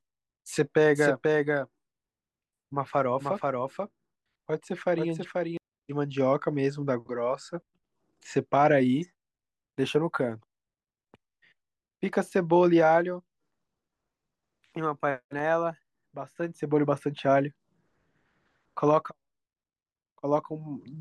você pega uma farofa, pode ser farinha de de mandioca mesmo, da grossa, separa aí, deixa no canto. Pica cebola e alho em uma panela, bastante cebola e bastante alho. Coloca, coloca um-